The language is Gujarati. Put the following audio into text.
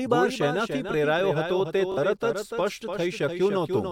ગોળીબાર શેનાથી પ્રેરાયો હતો તે તરત જ સ્પષ્ટ થઈ શક્યું નહોતું.